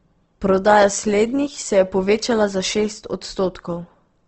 Prodaja slednjih se je povečala za šest odstotkov.